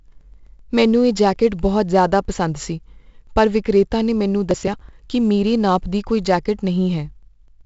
ਮੈਨੂੰ ਇਹ ਜੈਕੇਟ ਬਹੁਤ ਜ਼ਿਆਦਾ ਪਸੰਦ ਸੀ ਪਰ ਵਿਕਰੇਤਾ ਨੇ ਮੈਨੂੰ ਦੱਸਿਆ ਕੀ ਮੇਰੇ ਨਾਪ ਦੀ ਕੋਈ ਜੈਕੇਟ ਨਹੀਂ ਹੈ।